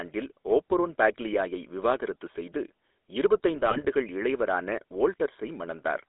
ஆண்டில் ஓபரோன் பாக்லியாயை விவாகரத்து செய்து, இருபத்து ஐந்து ஆண்டுகள் இளையவரான வோல்டர்ஸை மணந்தார்.